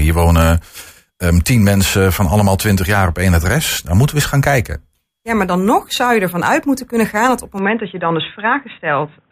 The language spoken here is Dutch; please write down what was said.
hier wonen ehm, tien mensen van allemaal twintig jaar op één adres. Dan moeten we eens gaan kijken. Ja, maar dan nog zou je ervan uit moeten kunnen gaan... dat op het moment dat je dan dus vragen stelt